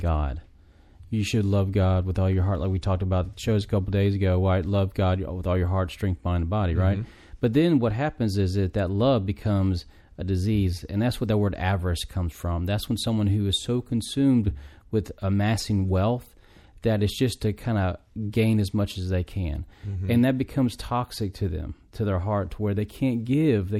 God. You should love God with all your heart, like we talked about shows a couple days ago. Why right? love God with all your heart, strength, mind, and body, right? Mm-hmm. But then what happens is that that love becomes a disease, and that's what that word avarice comes from. That's when someone who is so consumed with amassing wealth that it's just to kind of gain as much as they can. Mm-hmm. And that becomes toxic to them, to their heart, to where they can't give. They